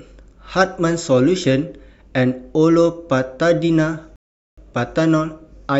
Hartman's Solution and Olopatadine Patanol